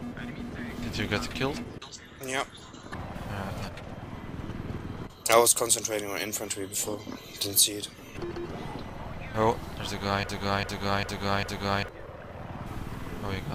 Did you get killed? Yep. Yeah. I was concentrating on infantry before. Didn't see it. Oh, there's a guy Oh, you got